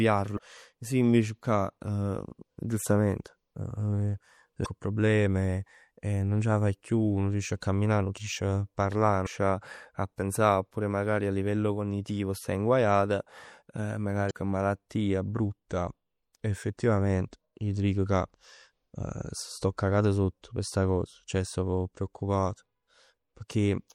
ovviarlo. Se invece ccà giustament cocche problem e nun c' 'a faje chiù, nun riesc a camminà, nun riesc 'a parlà, riesc a pensà. Oppur magari a livello cognitivo staje nguajat, magari cocche malattia brutta, effettivament ij t' ric che sto cacat sott p' sta cos. Ceh sto preoccupat, pecchè